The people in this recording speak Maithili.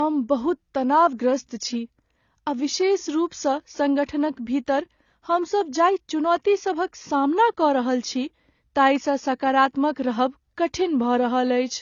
हम बहुत तनावग्रस्त छी आ विशेष रूपसँ सङ्गठनक भीतर हमसभ जाहि चुनौति सभक सामना कऽ रहल छी ताहिसँ सकारात्मक रहब कठिन भऽ रहल अछि।